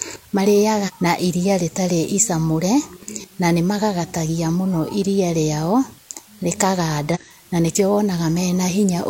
marĩaga na iria rĩtarĩ icamũre, na nĩ magagatagia mũno iria rĩao rĩkaganda na nĩkĩo wonaga mena hinya